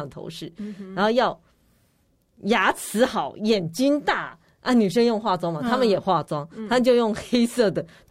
的头饰，然后要牙齿好，眼睛大啊，女生用化妆嘛，他们也化妆，他就用黑色的